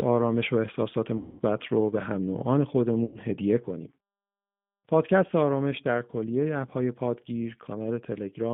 آرامش و احساسات مثبت رو به هم نوعان خودمون هدیه کنیم. پادکست آرامش در کلیه های پادگیر، کانال تلگرام،